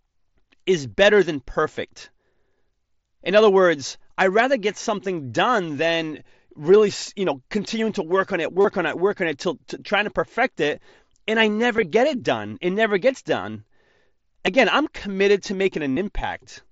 is better than perfect. In other words, i rather get something done than really, you know, continuing to work on it, work on it, work on it, till, till trying to perfect it and I never get it done. It never gets done. Again, I'm committed to making an impact.